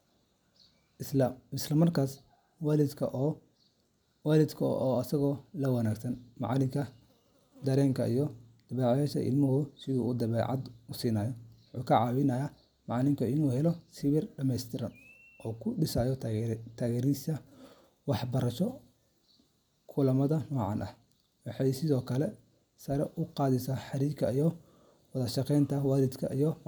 gudaheeda. Isla markaasna, waalidka oo isaguna la wadaaga macallinka dareenka iyo dabeecadaha ilmuhu ku leeyahay guriga, wuxuu ka caawiyaa macallinka inuu helo sawir dhameystiran oo uu ku dhiso taageeradiisa waxbarasho. Kulamada noocan ah waxay sidoo kale sare u qaadaan xiriirka iyo wada shaqaynta waalidiinta iyo